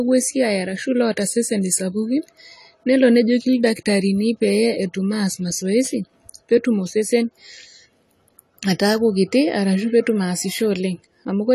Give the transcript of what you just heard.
esiai aashu loota iseseni sapuki, newuo nejoki ildaktarini pee etum aas mazoezi, peetum osesen ataaku kiti ashu peetum aasisho oleng, amu